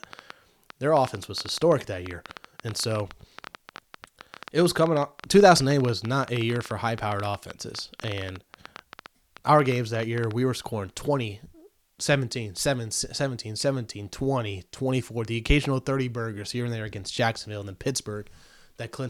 their offense was historic that year. And so it was coming up. 2008 was not a year for high powered offenses. And our games that year, we were scoring 20, 17, 7, 17, 17, 20, 24, the occasional 30 burgers here and there against Jacksonville and then Pittsburgh that clinched